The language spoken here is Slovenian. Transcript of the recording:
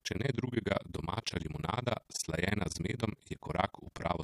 Če ne drugega, domača limonada, slajena z medom, je korak v pravo